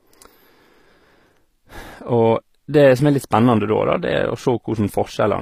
Og det som er litt spennende da, da, det er å sjå kossen forskjellene